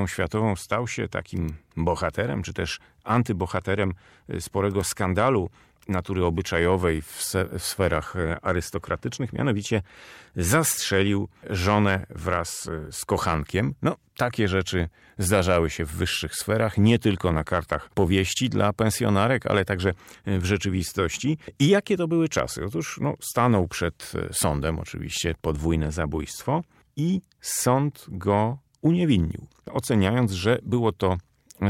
światową stał się takim bohaterem, czy też antybohaterem sporego skandalu natury obyczajowej w, w sferach e, arystokratycznych, mianowicie zastrzelił żonę wraz e, z kochankiem. No, takie rzeczy zdarzały się w wyższych sferach, nie tylko na kartach powieści dla pensjonarek, ale także e, w rzeczywistości. I jakie to były czasy? Otóż no, stanął przed sądem, oczywiście podwójne zabójstwo, i sąd go uniewinnił, oceniając, że było to